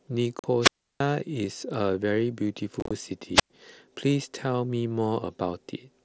Nicosia is a very beautiful city please tell me more about it